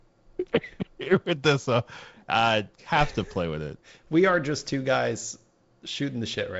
with this, uh, I have to play with it. We are just two guys shooting the shit right